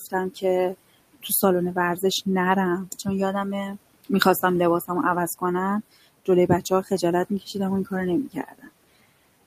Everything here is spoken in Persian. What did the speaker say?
گرفتم که تو سالن ورزش نرم چون یادمه میخواستم لباسم رو عوض کنم جلوی بچه ها خجالت میکشیدم و این کار نمیکردم